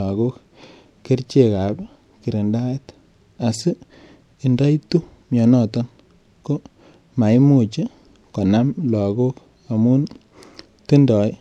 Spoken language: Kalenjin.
lakok kerichekab kirindaet asi ndoitu mianato komaimuch konam lakok amun tindoi